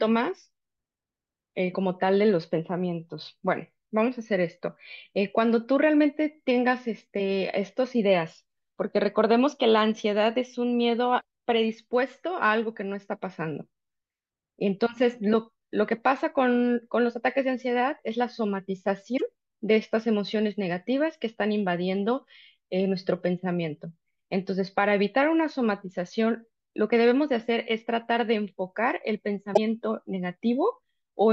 síntomas eh, como tal de los pensamientos. Bueno, vamos a hacer esto. Eh, cuando tú realmente tengas este, estas ideas, porque recordemos que la ansiedad es un miedo predispuesto a algo que no está pasando. Entonces, lo, lo que pasa con, con los ataques de ansiedad es la somatización de estas emociones negativas que están invadiendo eh, nuestro pensamiento. Entonces, para evitar una somatización, lo que debemos de hacer es tratar de enfocar el pensamiento negativo o